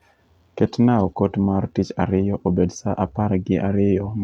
Ketna okot mar Tich Ariyo obed saa apar gi ariyo ma